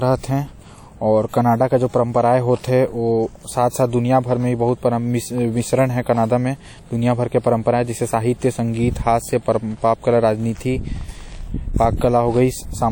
रहते यहां के परंपरा आऊ संस्कृति भी वैसने है| जैसे दुनिया भर म संस्कृति फ़ैलिस है जैसे बोलूं त संगीत हो गइस सबसे प्रमुख आऊ पहला आऊ नच